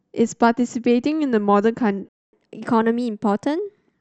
is participating in a modern economy important